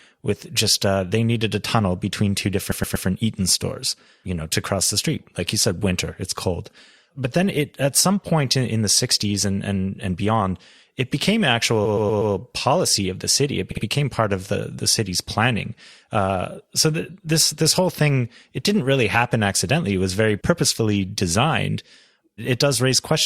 with just uh, they needed a tunnel between two different Eaton stores, you know, to cross the street. Like you said, winter, it's cold. But then it at some point in, in the 60s and, and, and beyond, it became actual policy of the city. It became part of the, the city's planning. Uh, so the, this this whole thing, it didn't really happen accidentally. It was very purposefully designed it does raise questions